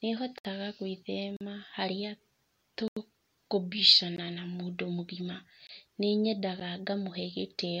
nĩhotaga gwĩthema harĩa tũkũbicana na mũndũ mũgima, nĩnyendaga ngamũhe gĩtio